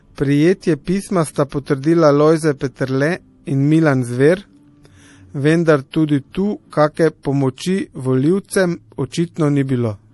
prejetje pisma sta potrdila Lojze Peterle in Milan Zver, vendar tudi tu kake pomoči volivcem očitno ni bilo.